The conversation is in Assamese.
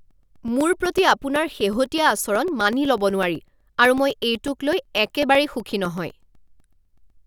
মোৰ প্ৰতি আপোনাৰ শেহতীয়া আচৰণ মানি ল'ব নোৱাৰি আৰু মই এইটোক লৈ একেবাৰেই সুখী নহয়।